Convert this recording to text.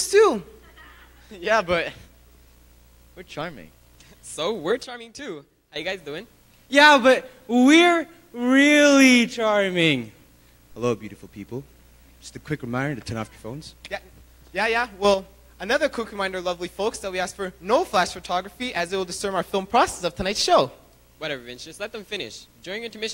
too. yeah, but we're charming. So we're charming too. How you guys doing? Yeah, but we're really charming. Hello, beautiful people. Just a quick reminder to turn off your phones. Yeah, yeah, yeah. Well, another quick reminder, lovely folks, that we ask for no flash photography as it will disturb our film process of tonight's show. Whatever, Vince. Just let them finish. During intermission,